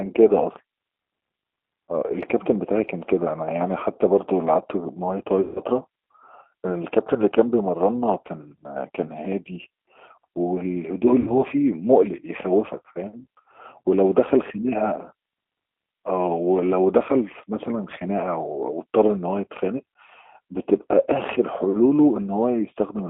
كان كده أصلا آه، الكابتن بتاعي كان كده أنا يعني حتى برضو لعبت مواي تاي فترة الكابتن اللي كان بيمرنا كان كان هادي والهدوء اللي فيه مقلق يخوفك فاهم ولو دخل خناقة اه ولو دخل مثلا خناقة و- واضطر ان هو يتخانق بتبقى اخر حلوله ان هو يستخدم